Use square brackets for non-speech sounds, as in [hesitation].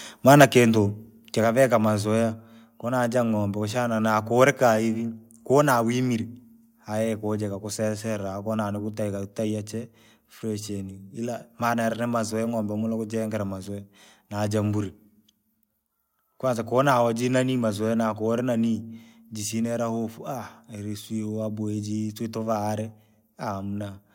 Maana kintu, kivavika mazoea, kona jaa ng’ombe ushana na nakurii kayii vii, kuna wimire, aye kuja ikakusesera hao konaa nakutayie ikakutayia chee, [unintelligible] yani ila maana iriri mazoea ng’ombe anunakujengera mazoea. Najaa mburi, kwanza konaa wajinani mazoea nakuri nani, jisia ire hafu [hesitation] iriswi waboe jii sitovaa are, [hesitation] hamuna,